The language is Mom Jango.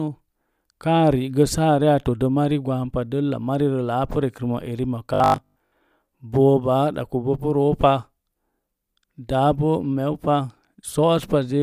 kaa ri'gə saa area todə mari gwaam pa dəlla marirəll aapu rekəndə elimoka boo baɗaku bopu roo pa daa bo n meupa so'os pa